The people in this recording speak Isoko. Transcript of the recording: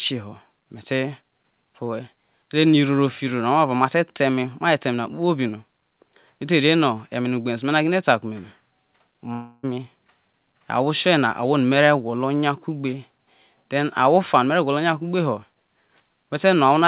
je họ me te vo we re me ta eme maje ta eme na kpobi no eno eme no ugbesu me na gina ta kume na omamo eme ahivo ano mere gwolo nya ku gbe then ahwo fa on mere gwo nya kugbe. no